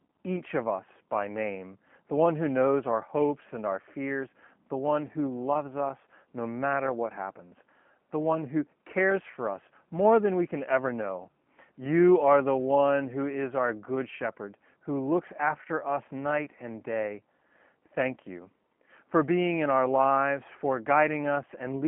each of us by name, the one who knows our hopes and our fears, the one who loves us no matter what happens, the one who cares for us more than we can ever know. You are the one who is our good shepherd who looks after us night and day, thank you for being in our lives, for guiding us and